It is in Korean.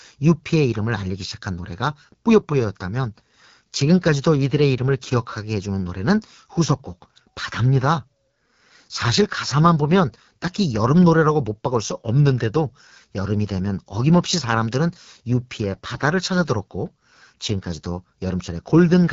유피의 이름을 알리기 시작한 노래가 뿌요뿌요였다면 지금까지도 이들의 이름을 기억하게 해주는 노래는 후속곡 바다입니다. 사실 가사만 보면 딱히 여름 노래라고 못 박을 수 없는데도 여름이 되면 어김없이 사람들은 유피의 바다를 찾아들었고 지금까지도 여름철에 골든